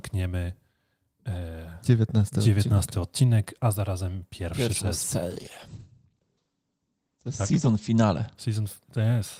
zamkniemy 19, 19 odcinek. odcinek. a zarazem pierwszy Pierwszą serię. To jest tak? season finale. Season, to jest.